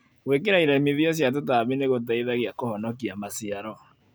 Gwĩkĩra iremithia cia tũtambi nĩgũteithagia kũhonokia maciaro.